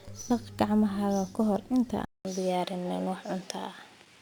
Dhaq gacmahaaga ka hor intaadan diyaarin wax cunto ah.